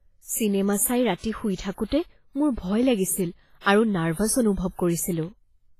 Cinema চাই ৰাতি শুই থাকোঁতে মোৰ ভয় লাগিছিল আৰু নাৰ্ভাছ অনুভৱ কৰিছিলোঁ।